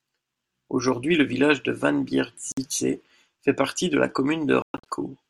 Aujourd’hui, le village de Wambierzyce fait partie de la commune de Radków.